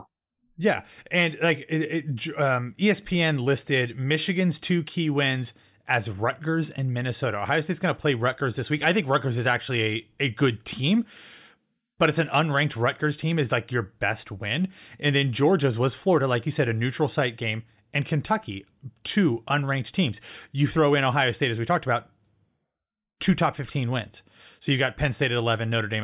Yeah, and like it, it, um, ESPN listed Michigan's two key wins as Rutgers and Minnesota. Ohio State's going to play Rutgers this week. I think Rutgers is actually a, a good team, but it's an unranked Rutgers team is like your best win. And then Georgia's was Florida, like you said, a neutral site game and Kentucky, two unranked teams. You throw in Ohio State, as we talked about, two top 15 wins. So you have got Penn State at 11, Notre Dame